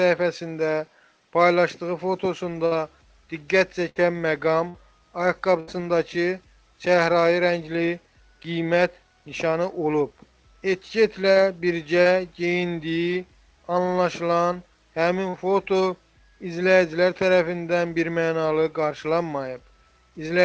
səhifəsində paylaşdığı fotosunda diqqət çəkən məqam ayaqqabısındakı çəhrayı rəngli qiymət nişanı olub. Etiketlə bircə geyindiyi Anlaşılan həmin foto izləyicilər tərəfindən bir mənalı qarşılanmayıb.